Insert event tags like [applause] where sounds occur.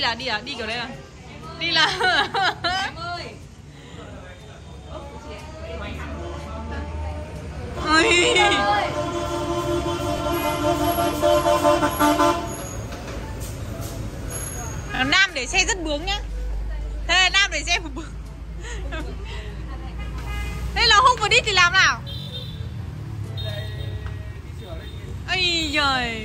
là đi là đi kiểu đấy à đi là [laughs] ơi Nam để xe rất bướng nhá Thế Nam để xe một bướng Đây là không và đi thì làm nào Ây giời